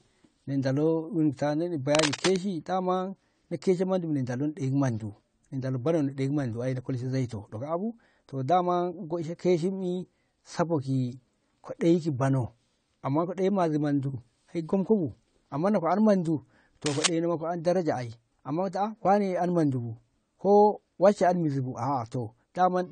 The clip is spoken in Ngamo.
menta lo wun ta ni bayani keshi daman ni keji mandu mi ɗalunɗe ek manbu ndal bano de mendu ai na kolshe zai to ko ka'abu to daman go'e keshin mi saboki koɗoyi ki bano amma ka ɗoyi mak mandubu e kon konu amman na ko an mandu to ko de nako ko an daraja ai, amma ta wane an mondi bu, ko wace an mizibu ah, to taman